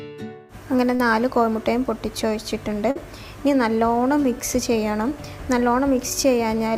അങ്ങനെ നാല് കോഴിമുട്ടയും പൊട്ടിച്ചൊഴിച്ചിട്ടുണ്ട് ഇനി നല്ലോണം മിക്സ് ചെയ്യണം നല്ലോണം മിക്സ് ചെയ്യാഞ്ഞാൽ